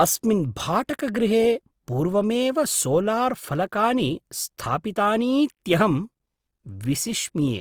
अस्मिन् भाटकगृहे पूर्वमेव सोलार्फलकानि स्थापितानीत्यहं विसिष्मिये।